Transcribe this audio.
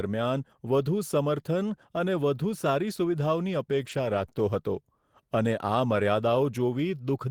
દરમિયાન વધુ સમર્થન અને વધુ સારી સુવિધાઓની અપેક્ષા રાખતો હતો, અને આ મર્યાદાઓ જોવી